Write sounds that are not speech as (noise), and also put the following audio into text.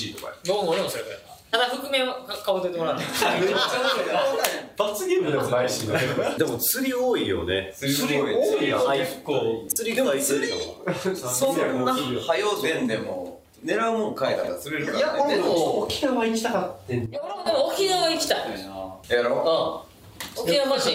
時とかどうも俺もそれらいただ覆面をかぶってもらって (laughs) 罰ゲームでもないし、ね、(laughs) でも釣り多いよね釣り多いよ結構釣りがいてるそんな早うでんでも狙うもん変えたら釣れるから、ね、いや俺も沖縄行きたかってんいや俺もでも沖縄行きたいやろうん沖縄マジで行